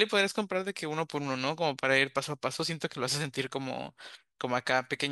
y podrías comprar de que uno por uno, ¿no? Como para ir paso a paso. Siento que lo hace sentir como, como acá